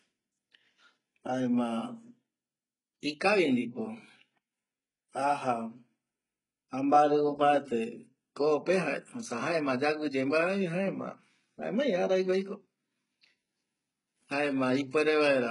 jaema ikavi ndipo aja amvaruru vae ko pe esa jaema vae yaguiye oi vae ko pe jaema jaimai aja raigua se puere vaera